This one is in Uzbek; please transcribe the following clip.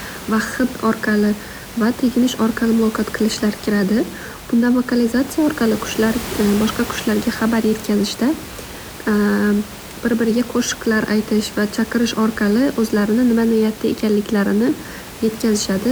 va hid orqali va teginish orqali muloqot qilishlar kiradi. Bunda vokalizatsiya orqali qushlar boshqa qushlarga habar yetkazishda bir biriga qo'shiqlar aytish va chaqirish orqali o'zlarini nima niyatda ekanliklarini yetkazishadi